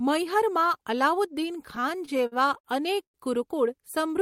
મૈહરમાં અલાઉદ્દીન ખાન જેવા અનેક ગુરુકુળ સમૃદ્ધ